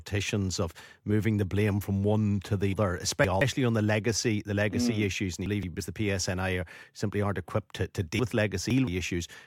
politicians of moving the blame from one to the other, especially on the legacy, the legacy mm. issues. And he believes the PSNI are, simply aren't equipped to, to deal with legacy issues.